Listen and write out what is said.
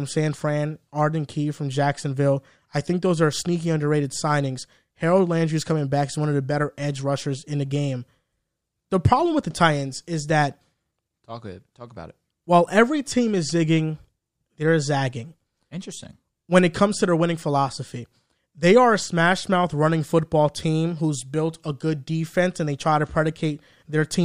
San Fran, Arden Key from Jacksonville. I think those are sneaky underrated signings. Harold Landry's coming back. He's one of the better edge rushers in the game. The problem with the Titans is that talk it, talk about it. While every team is zigging, they're zagging. Interesting. When it comes to their winning philosophy, they are a smash mouth running football team who's built a good defense and they try to predicate their team